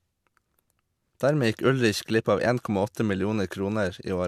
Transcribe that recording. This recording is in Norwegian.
Dermed gikk Ullrich glipp av 1,8 millioner kroner i